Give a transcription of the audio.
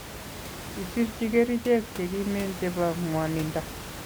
Kisirchi kerechek chekimen chepo mwanindo